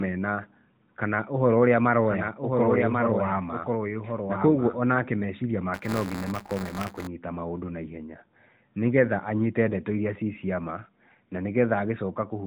mena, kana ũhoro ũrĩa maroya, ũkorwo wĩ ũhoro wa ma. Na kwoguo o nake meciria make no nginya makorwo me makũnyita maũndũ naihenya nĩgetha anyite ndeto iria ci cia ma, na nĩgetha agĩcoka